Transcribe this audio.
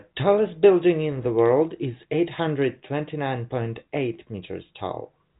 tallest building in the world is eight hundred twenty nine point eight meters tall.